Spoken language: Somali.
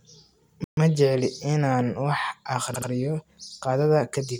Ma jecli in aan wax akhriyo qadada ka dib